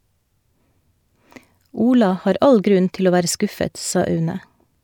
Ola har all grunn til å være skuffet, sa Aune.